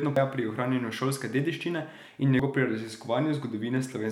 pri ohranjanju šolske dediščine in vlogo pri raziskovanju zgodovine